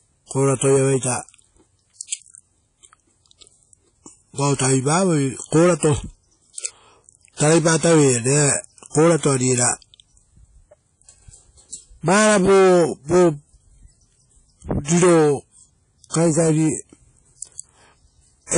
korato aiava vao tavipavoi, oisio era korato, taraipaviei oisio korato ari era